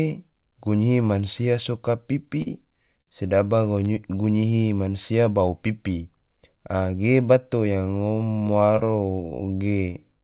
gunyihi mansia soka pipi, sedaba gunyihi mansia bau pipi, a ge bato yang ngom waro ge